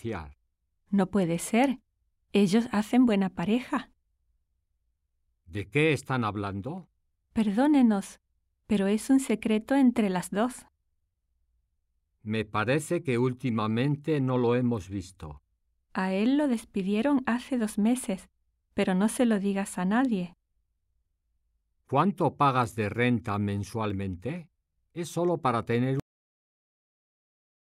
No puede ser. Ellos hacen buena pareja. ¿De qué están hablando? Perdónenos, pero es un secreto entre las dos. Me parece que últimamente no lo hemos visto. A él lo despidieron hace dos meses, pero no se lo digas a nadie. ¿Cuánto pagas de renta mensualmente? Es solo para tener